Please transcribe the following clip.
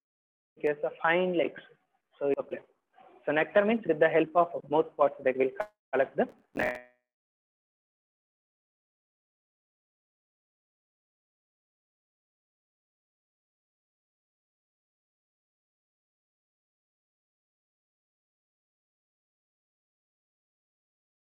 case of fine legs. So you apply. So nectar means with the help of mouth they will collect the nectar.